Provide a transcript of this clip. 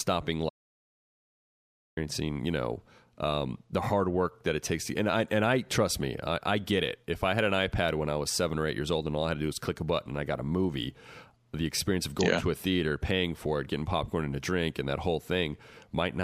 stopping experiencing, you know, um, the hard work that it takes to. And I and I trust me, I, I, get it. If I had an iPad when I was seven or eight years old, and all I had to do was click a button, and I got a movie, the experience of going yeah. to a theater, paying for it, getting popcorn and a drink, and that whole thing might